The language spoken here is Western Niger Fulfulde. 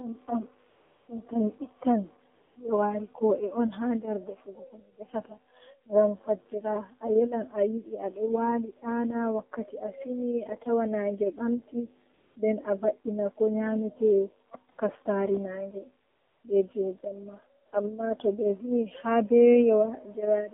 babal on jei wawata jogugo dereji man nden mi tabbitini babal man jogan dereji man sei mi tokka hoosugo gootel be gootel midon geeredi mi fuddiran be teddudi haa less nden teddaaka